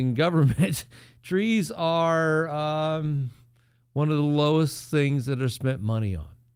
in government, trees are um, one of the lowest things that are spent money on,